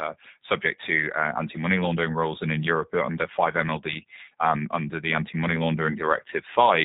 uh, subject to uh, anti-money laundering rules. And in Europe, under 5 MLD, um, under the Anti-Money Laundering Directive 5,